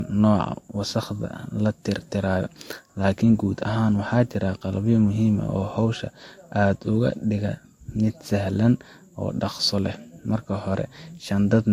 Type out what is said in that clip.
nooca wasakhda la tirtirayo, laakiin guud ahaan waxaa jira qalabyo muhiim ah oo hawsha aad uga dhiga mid sahlan oo dhakhso leh. Marka hore, shandad